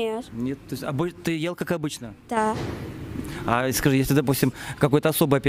нет. Нет, то есть обы ты ел как обычно? Да. А скажи, если, допустим, какое-то особое